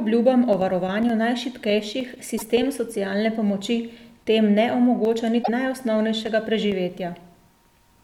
obljubam o varovanju najšibkejših sistem socialne pomoči tem ne omogoča niti najosnovnejšega preživetja?